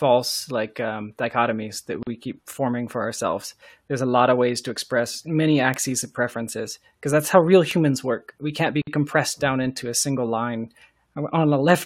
false like um, dichotomies that we keep forming for ourselves. There's a lot of ways to express many axes of preferences because that's how real humans work. We can't be compressed down into a single line uh, on the left